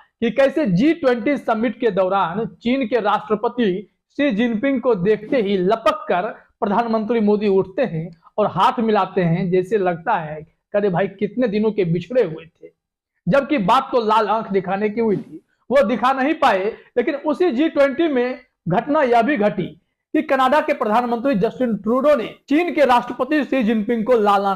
कि कैसे जी twenty summit के दौरान चीन के राष्ट्रपति शी जिनपिंग को देखते ही लपक कर प्रधानमंत्री मोदी उठते हैं और हाथ मिलाते हैं जैसे लगता है करे भाई कितने दिनों के बिछड़े हुए थे जबकि बात तो लाल आंख दिखाने की हुई थी वो दिखा नहीं पाए लेकिन उसी जी ट्वेंटी में घटना यह भी घटी कि कनाडा के प्रधानमंत्री जस्टिन ट्रूडो ने चीन के राष्ट्रपति शी जिनपिंग को लाल आंख